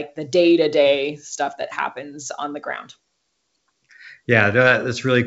like the day-to-day stuff that happens on the ground yeah that's really